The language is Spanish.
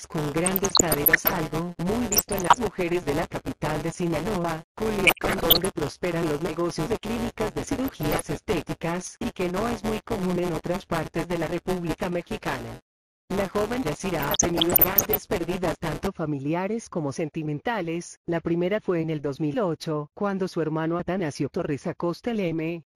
con grandes caderas algo muy visto en las mujeres de la capital de Sinaloa, Culiacán donde prosperan los negocios de clínicas de cirugías estéticas y que no es muy común en otras partes de la República Mexicana. La joven Yasira ha tenido grandes pérdidas tanto familiares como sentimentales, la primera fue en el 2008, cuando su hermano Atanasio Torres Acosta lm